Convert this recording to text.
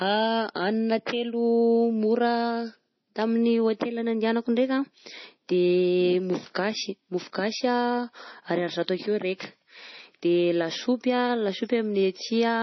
Hanina telo mora tamin'ny hotel nandehanako ndraika de mofo gasy, mofo gasy a ariary zato akô ny raika, de lasopy a, lasopy aminay aty a